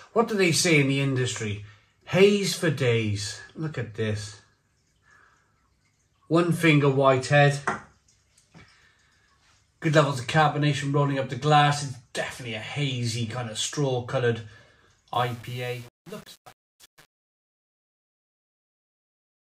What do they say in the industry? Haze for days. Look at this. One finger white head. Good levels of carbonation rolling up the glass. It's definitely a hazy kind of straw coloured IPA. Looks fantastic. Absolutely fantastic.